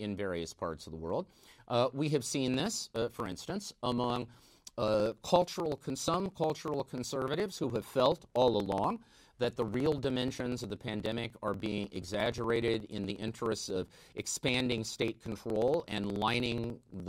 in various parts of the world. Uh, we have seen this, uh, for instance, among uh, cultural some cultural conservatives who have felt all along that the real dimensions of the pandemic are being exaggerated in the interests of expanding state control and lining the,